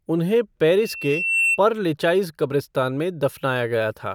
उन्हें पेरिस के Père Lachaise क़ब्रिस्तान में दफ़नाया गया था।